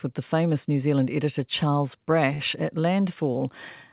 with the famous New Zealand editor Charles Brasch at Landfall.